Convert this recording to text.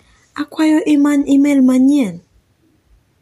Akwayo imany imel manyien?